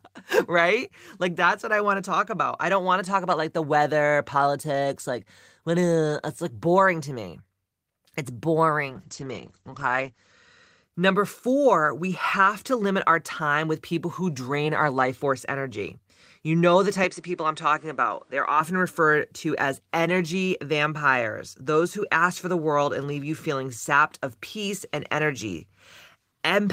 right? Like that's what I want to talk about. I don't want to talk about like the weather, politics, like when uh, it's like boring to me. It's boring to me, okay? Number 4, we have to limit our time with people who drain our life force energy. You know the types of people I'm talking about. They're often referred to as energy vampires, those who ask for the world and leave you feeling sapped of peace and energy